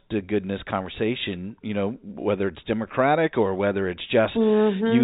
to goodness conversation, you know, whether it's democratic or whether it's just mm-hmm. you